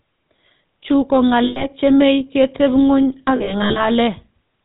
Chu kongalek chemei ketepunguny akengalale.